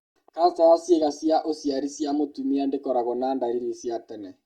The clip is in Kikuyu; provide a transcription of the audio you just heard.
kanca ya ciĩga cia ũciari cia mũtumia ndĩkoragũo na ndariri cia tene.